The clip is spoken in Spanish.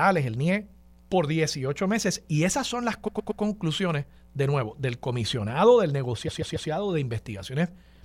el NIE, por 18 meses. Y esas son las conclusiones, de nuevo, del comisionado del negociado de investigaciones